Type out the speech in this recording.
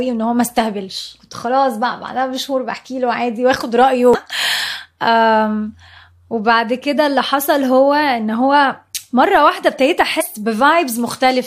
قوي وان هو ما استهبلش كنت خلاص بقى بعدها بشهور بحكي له عادي واخد رايه وبعد كده اللي حصل هو ان هو مره واحده ابتديت احس بفايبز مختلفه